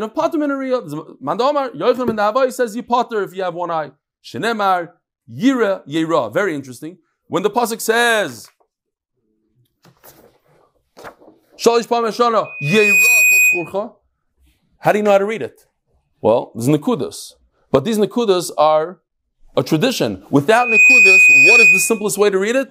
of potter in a Mandomar, Yoichan ben Davai says you potter if you have one eye. Shenemar, Yira, Yira. Very interesting. When the Pasuk says, Shalish Pameshana, Yira called Schurcha, how do you know how to read it? Well, there's Nakudas. But these Nakudas are a tradition. Without Nakudas, what is the simplest way to read it?